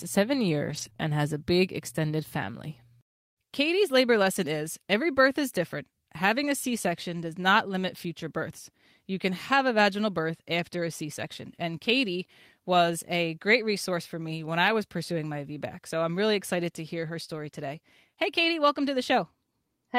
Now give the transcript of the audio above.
seven years and has a big extended family. Katie's labor lesson is every birth is different, Having a C section does not limit future births. You can have a vaginal birth after a C section. And Katie was a great resource for me when I was pursuing my VBAC. So I'm really excited to hear her story today. Hey, Katie, welcome to the show.